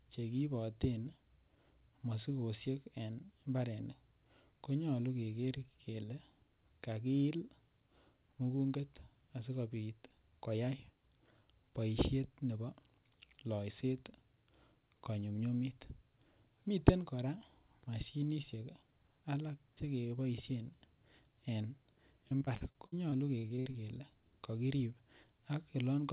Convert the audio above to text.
che kiiboten mosikoshek en mbarenik konyoluu keger kelee kaiilil mugunget asikopit koyay boishet nebo loiset konyumnyumit, miten koraa moshinishek alak che keboishen en imbar konyoluu keger kelee kokirib ak olon